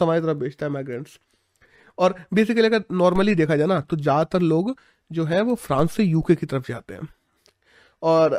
हमारी तरफ भेजता है माइग्रेंट्स और बेसिकली अगर नॉर्मली देखा जाए ना तो ज़्यादातर लोग जो है वो फ्रांस से यूके की तरफ जाते हैं और